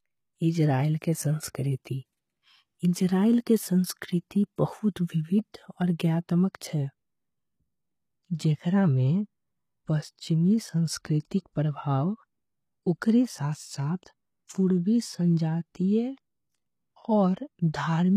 इजराइल के संस्कृति विविध आऊर ज्ञातमक छे। जेकरा में पश्चिमी संस्कृति के प्रभाव ओकर साथ। साथ पूर्वी सजातीय आऊ धार्मिक